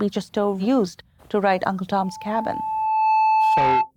Beecher Stowe used to write Uncle Tom's Cabin. So